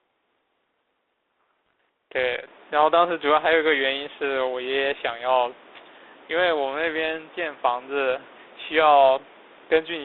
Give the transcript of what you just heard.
对，然后当时主要还有一个原因是我爷爷想要。因为我们那边建房子需要根据你